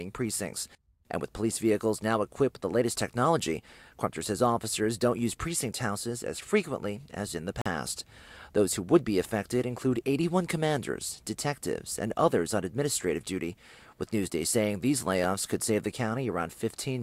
precincts. And with police vehicles now equipped with the latest technology, Krumpter says officers don't use precinct houses as frequently as in the past. Those who would be affected include 81 commanders, detectives, and others on administrative duty, with Newsday saying these layoffs could save the county around $15